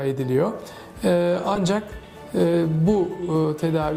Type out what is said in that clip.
ediliyor. Ancak bu tedavi